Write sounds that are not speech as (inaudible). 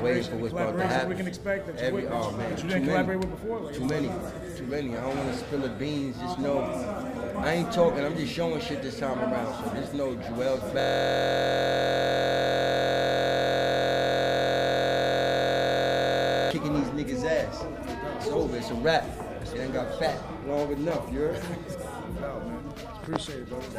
waiting for what's about to happen. We can expect that Every, oh, man, that you didn't many, collaborate with before. Like, too many, too many. I don't want to spill the beans. Just know, I ain't talking. I'm just showing shit this time around. So there's no Juelz Kicking these niggas' ass. It's over. It's a wrap. It ain't got fat long enough. You're. (laughs) Appreciate it, bro. That's